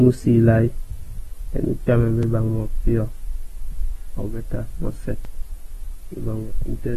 musilay éni ucaméén bébang mo piyo, aw bétaas mo sét nubang tiin taan